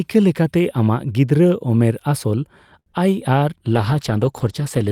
ᱫᱟᱭᱠᱟᱹᱞᱮᱠᱟᱛᱮ, ᱟᱢᱟᱜ ᱜᱤᱫᱽᱨᱟᱹ ᱳᱢᱮᱨ ᱟᱥᱚᱞ ᱟᱭ ᱟᱨ ᱞᱟᱦᱟ ᱪᱟᱸᱫᱚ ᱠᱷᱚᱨᱪᱟ ᱥᱮᱞᱮᱫ